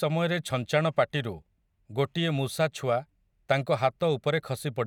ସମୟରେ ଛଞ୍ଚାଣ ପାଟିରୁ, ଗୋଟିଏ ମୂଷାଛୁଆ, ତାଙ୍କ ହାତ ଉପରେ ଖସିପଡ଼ିଲା